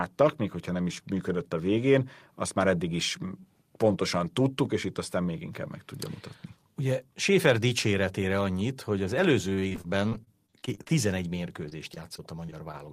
láttak, még hogyha nem is működött a végén, azt már eddig is pontosan tudtuk, és itt aztán még inkább meg tudja mutatni. Ugye Schäfer dicséretére annyit, hogy az előző évben 11 mérkőzést játszott a magyar